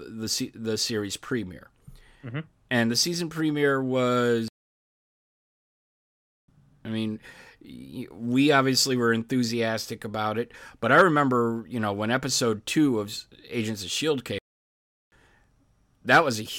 the, the series premiere, mm-hmm. and the season premiere was I mean, we obviously were enthusiastic about it, but I remember, you know, when episode two of Agents of Shield came that was a